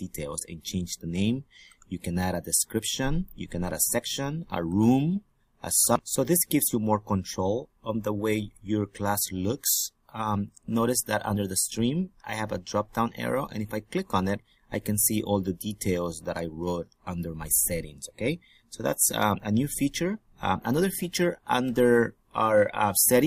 details and change the name. You can add a description, you can add a section, a room, so this gives you more control on the way your class looks. Um, notice that under the stream, I have a drop down arrow and if I click on it, I can see all the details that I wrote under my settings. Okay, so that's um, a new feature. Um, another feature under our uh,